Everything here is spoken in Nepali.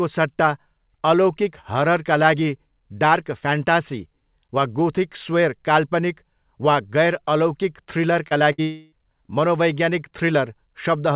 सट्टा अलौकिक हररका लागि डार्क फ्यान्टासी वा गोथिक स्वेर काल्पनिक, वा गैर अलौकिक थ्रिलरका लागि 'मनोवैज्ञानिक थ्रिलर' शब्दहरू